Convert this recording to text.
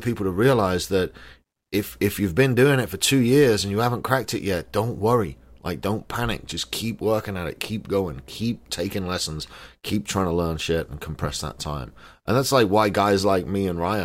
people to realize that if if you've been doing it for two years and you haven't cracked it yet don't worry like don't panic just keep working at it keep going keep taking lessons keep trying to learn shit and compress that time and that's like why guys like me and ryan